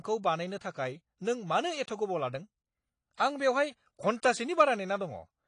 बानायनो थाखाय नों मानो एथ' गोबाव लादों? आं बेवहाय घन्टासेनि बारा नेना दङ!